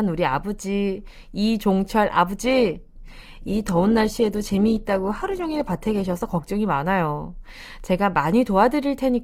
우리 아버지, 이종철 아버지. 이 더운 날씨에도 재미있다고 하루 종일 밭에 계셔서 걱정이 많아요. 제가 많이 도와드릴